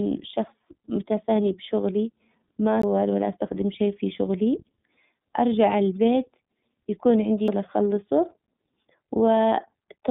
شخص متفاني بشغلي. ما جوال ولا استخدم شي في شغلي. ارجع البيت يكون عندي شغل اخلصه. واتصل